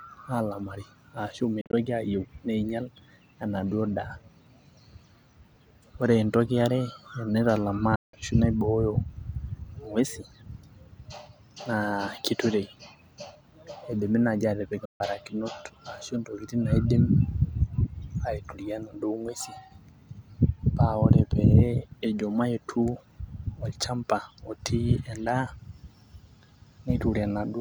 aalamari aashu meitoki aayieu nieng'iel enaduoo daa. ore entoki are naitalamaa ashu naibooyo ng'uesin naa kiturei, keidimi naaji aatipik ibarakinot, ashu ntokitin naidim aituria inaduoo ng'uesin paa ore ejo mayetu olchampa otii edaa, neiture inaduoo